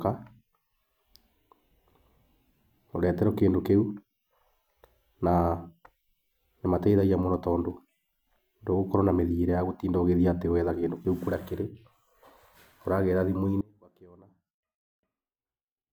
ũreherwo kĩndũ kĩu. Na nĩ mateithagia mũno tondũ, ndũgũkorwo na mĩthiĩre ya gũtinda ũgĩthiĩ gwetha kĩndũ kĩu kũrĩa kĩrĩ. Ũragĩra thimũ-inĩ,